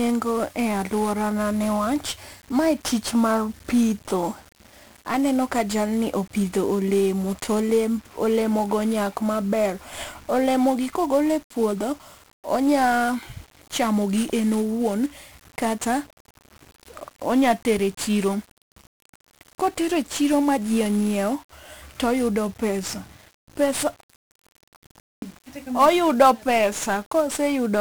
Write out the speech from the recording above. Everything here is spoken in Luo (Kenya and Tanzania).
nengo e aluorana niwach ma tich mar pitho aneno ka jalni pidho olemo tolemo go onyak maber. Olemo go kogol e puodho tonya chamo gi en owuon kata onya tere chiro. Kotere chiro ma jii onyiewo toyudo pesa pesa oyudo koseyudo